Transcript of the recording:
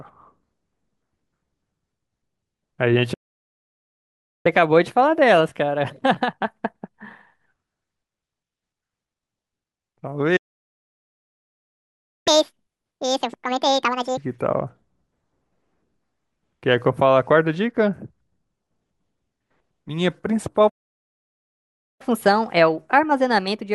A gente acabou de falar delas, cara. Talvez. Isso, eu comentei, tava na dica e tal. Quer que eu fale a quarta dica? Minha principal função é o armazenamento de